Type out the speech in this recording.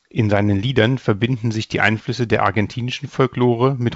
In seinen Liedern verbinden sich die Einflüsse der argentinischen Folklore mit